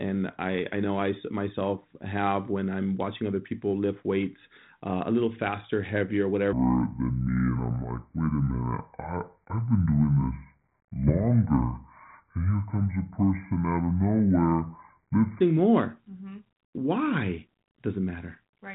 and I I know I myself have when I'm watching other people lift weights uh, a little faster, heavier, whatever than me, and I'm like, wait a minute, I I've been doing this longer, and here comes a person out of nowhere lifting more. Mm-hmm. Why? Doesn't matter. Right.